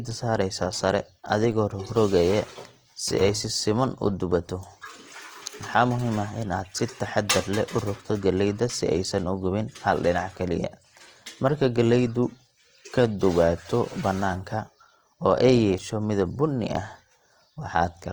saaraysaa sare, adigoo rogrogaya si ay si siman u dubaato. Waxaa muhiim ah in aad si taxaddar leh u rogto galleyda si aysan u gubin hal dhinac kaliya. Markay galleydu ka dubaato banaanka, oo ay yeesho midab bunni ah, waxaad ka